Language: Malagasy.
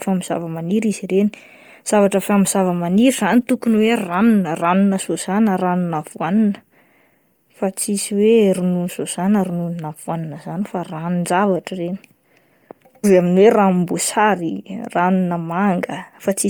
avy amin'ny zavamaniry izy ireny, zavatra avy amin'ny zavamaniry izany tokony hoe ranony, ranona soja na ranona avoanina fa tsisy hoe ronono sojo na ronono na avoanina izany fa ranon-javatra ireny, mitovy amin'ny hoe ranom-boasary, ranona manga fa